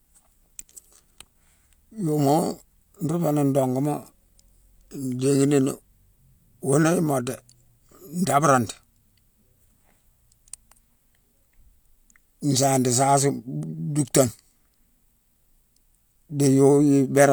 Yoma, nruu fé ni ndonguma njéghini ni; wune i mode dé: nbabarandi, nsandi saasi- m- m- ducktane, di yowu i bérame